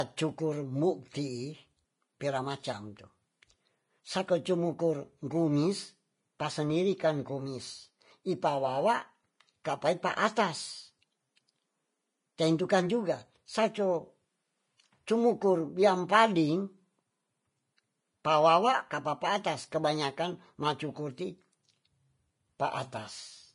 cukurumu ti i pira macam tu sakacumukur kumis pasendiri kan kumis ipa wawa kapai pa atas taentukan juga saco cumukur biam pading pa wawa kapa pa atas kebanyakan macukur ti pa atas